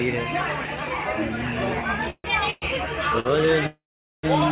भीड़ है